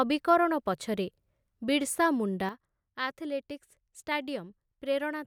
ନବୀକରଣ ପଛରେ Birsa Munda athletics stadium ପ୍ରେରଣା